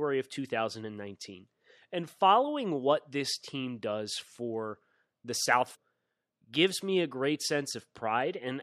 of 2019. And following what this team does for the South gives me a great sense of pride. And,